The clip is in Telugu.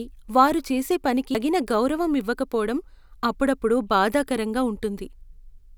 వారు చేసే పనికి తగిన గౌరవం ఇవ్వకపోవడం అప్పుడప్పుడు బాధాకరంగా ఉంటుంది.